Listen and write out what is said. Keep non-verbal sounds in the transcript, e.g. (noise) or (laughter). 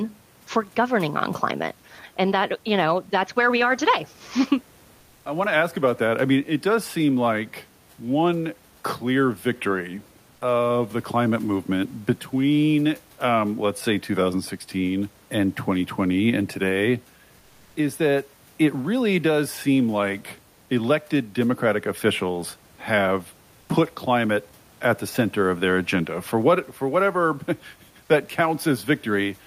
for governing on climate. And that, you know, that's where we are today. (laughs) I want to ask about that. I mean, it does seem like one clear victory of the climate movement between, um, let's say, 2016 and 2020 and today is that it really does seem like elected Democratic officials have put climate at the center of their agenda for what for whatever (laughs) that counts as victory